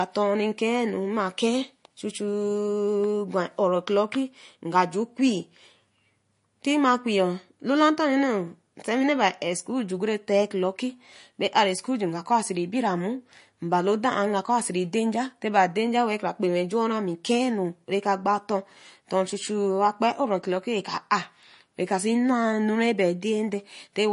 tor on keenu wi ma keeh chuchu-u oh gwa ũro clocki we nga ju que tema qũe a lolator-ue ovari nse wine habra ɛh school ju kru otaa-clocki be ãe school ju nga kɔ̃ asi-si bira moo mbalo doraa asi-i de nja tenah dee nja wel wekua kpenqel ju ũr ra mi keenu we ga gba tor tor chuchu-u wa kpa ũ'ro clocki reka ãr reka sẽ naa ɛnu rebi edii nden tewa